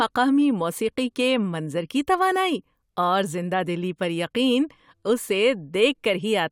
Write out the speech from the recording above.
مقامی موسیقی کے منظر کی توانائی اور زندہ دلی پر یقین اسے دیکھ کر ہی